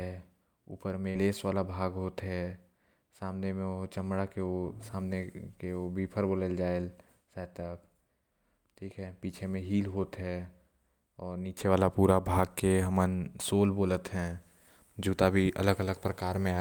आऊ जेमा पैर ल डालबे त पूरा गद्दा जैसन लगते आऊ। ओकर फीता जेन ल कोनो कोनो भाषा म धागा भी कहा लाते आऊ। सामने के चमड़ा वाला भाग जेला बिफर बोले जायल आऊ नीचे वाला भाग जेल हील कहलाते। जूता भी अलग अलग प्रकार म